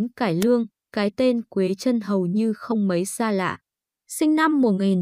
cải lương, cái tên Quế Trân hầu như không mấy xa lạ. Sinh năm